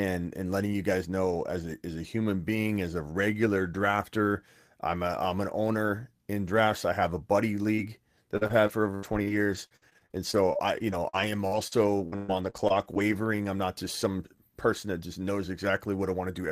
and and letting you guys know as a, as a human being, as a regular drafter, I'm a I'm an owner in drafts. I have a buddy league that I've had for over 20 years. And so I, you know, I am also when I'm on the clock wavering, I'm not just some person that just knows exactly what I want to do